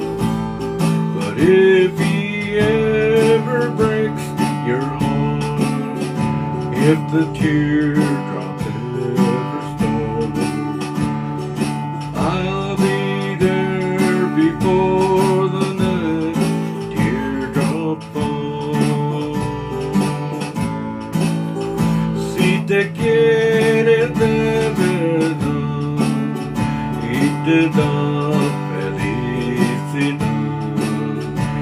But if he ever breaks your heart, if the teardrop te querer de verdade e te dar felicidade.